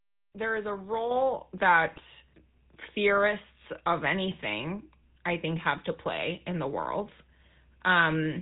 There is a role that theorists of anything, I think, have to play in the world. Um,